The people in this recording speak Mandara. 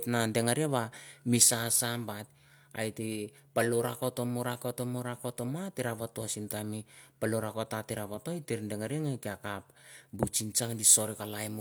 dang eh rah wah mi sha, sha bah tih hia yhi, paloh rahkoto moh rakot toh moh rakoh tohmoh tara woho toh, sim time paloh rakot hita rah dang ah reh kih kaph ghu tsing tsang wok